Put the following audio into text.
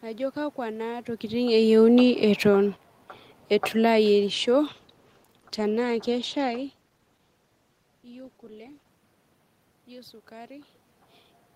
ajo kakwa naa tokiting eyieuni eton eitu ilo ayierisho, tenaa keshai iyieu kule, iyieu sukari,